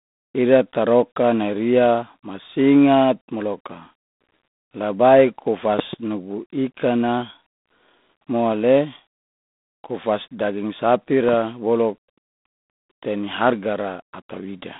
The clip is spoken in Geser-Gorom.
ira taroka nai ria masingat mo loka labai ku fas nugu ikan a, mole ku fas daging sapi ra boluk te ni harga ra ata wida.